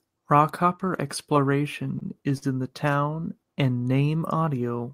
Rockhopper Exploration is in the town and Naim Audio